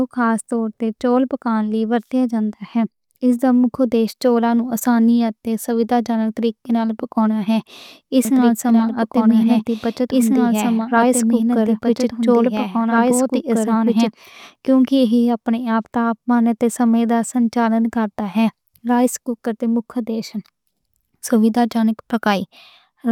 خاص طور تے چاول پکاؤن لئی ورتیا جاندا ہے۔ اِس دا مکھ مقصد چاول نوں آسانی اتے سویدھا جنک طریقے نال پکانا ہے۔ اِس نال سماں اتے محنت دی بچت ہوندی ہے۔ رائس کوکر وِچ چاول پکانا بہت آسان ہے۔ کیونکہ ایہہ اپنے آپ تاپمان تے سمیں دا سنچالن کردا ہے۔ رائس کوکر دا مکھ مقصد سویدھا جنک پکائی ہے۔